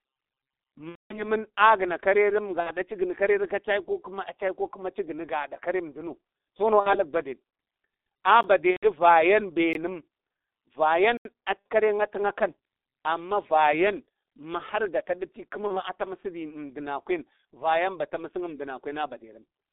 manyəmən agəna karerəm, gada achi gani kareri ka achi aiko kəma, achi gənu gaɗa karem duno, sono alək baden, a baderi vayan benem, vayan atu kareŋ akan, amma vayan ma harga taditu i kəma ata masigi gəmsəmakwen, vayan bata məsi əmdənakwen a badirəm.